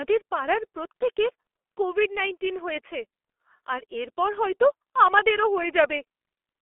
আমাদের পাড়ার প্রত্যেকের কোভিড নাইন্টিন হয়েছে, আর এরপর হয়তো আমাদেরও হয়ে যাবে।